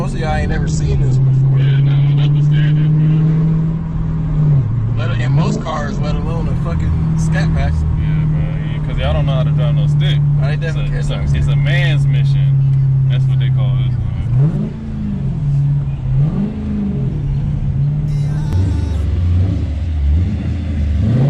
most of y'all ain't ever seen this before. Yeah, no, not the standard, man. Let, in most cars, let alone a fucking scat pack. Yeah, bro. Because y'all don't know how to drive no stick. I definitely it's a, it's, a, it's a man's mission.